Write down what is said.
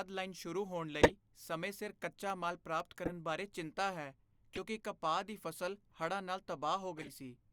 Line ਸ਼ੁਰੂ ਹੋਣ ਲਈ ਸਮੇਂ ਸਿਰ ਕੱਚਾ ਮਾਲ ਪ੍ਰਾਪਤ ਕਰਨ ਬਾਰੇ ਚਿੰਤਾ ਹੈ, ਕਿਉਂਕਿ ਕਪਾਹ ਦੀ ਫ਼ਸਲ ਹੜ੍ਹਾਂ ਨਾਲ ਤਬਾਹ ਹੋ ਗਈ ਸੀ।